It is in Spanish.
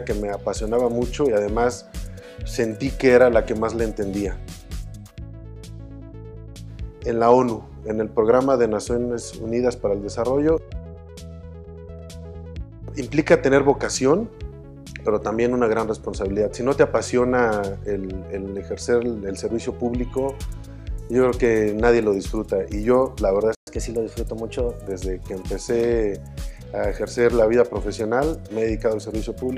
que me apasionaba mucho y además sentí que era la que más le entendía. En la ONU, en el Programa de Naciones Unidas para el Desarrollo, implica tener vocación, pero también una gran responsabilidad. Si no te apasiona el, ejercer el servicio público, yo creo que nadie lo disfruta. Y yo la verdad es que sí lo disfruto mucho desde que empecé a ejercer la vida profesional. Me he dedicado al servicio público